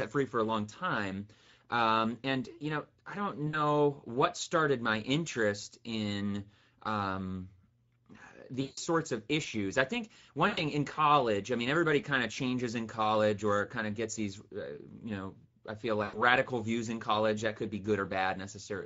Set Free for a long time. Um, and you know, I don't know what started my interest in um, these sorts of issues. I think one thing in college, I mean, everybody kind of changes in college or kind of gets these, uh, you know, I feel like radical views in college that could be good or bad necessarily